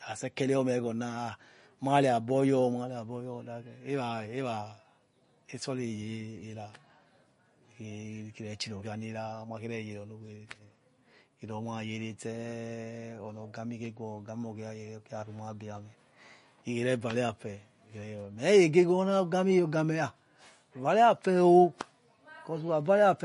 yere